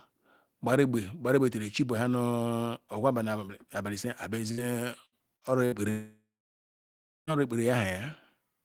gbaru egbe gbara egbe till chibohanu ogwu abali abali ise ayibia ezeh oro ekpere oro ekpere hayah